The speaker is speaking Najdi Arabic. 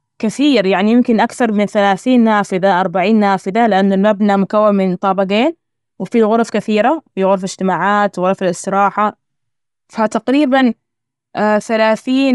كثير يعني يمكن أكثر من ثلاثين نافذة، اربعين نافذة، لأن المبنى مكون من طابجين وفي الغرف كثيرة في غرفة اجتماعات وغرف الاستراحة، فتقريبا ثلاثين